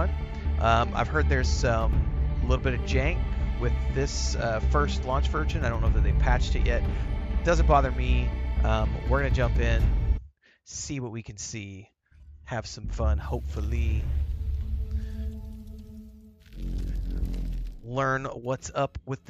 Um, I've heard there's a um, little bit of jank with this uh, first launch version. I don't know that they patched it yet. Doesn't bother me. Um, we're gonna jump in, see what we can see, have some fun, hopefully. learn what's up with